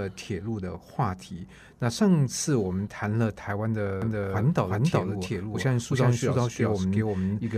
铁路的话题。那上次我们谈了台湾的环岛的铁路，我相信苏昭旭老师给我们一